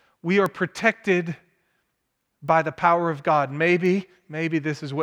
We are protected by the power of God. Maybe, maybe this is what